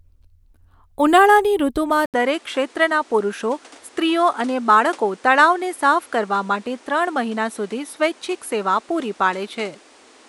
ઉનાળાની ઋતુમાં દરેક ક્ષેત્રના પુરુષો, સ્ત્રીઓ અને બાળકો તળાવને સાફ કરવા માટે ત્રણ મહિના સુધી સ્વૈચ્છિક સેવા પૂરી પાડે છે.